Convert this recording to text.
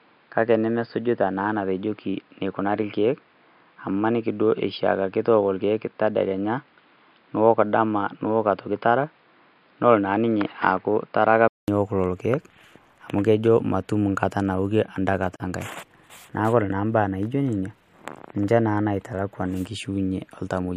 kake nemesujita naa natejoki keikunari lkeek amu imaniki duo eishiakaki tooko lkeek tadekenya, nuwok dama, nuwok aitoki tara nolo naa ninye aaku tara ake apeny ewok lolo keek amu kejo matum nkata nawokie anda kata nkae. Naaku kore naa mbaa naijo nenia ninche naa naitalakwan nkishuinye e ltamoyiai.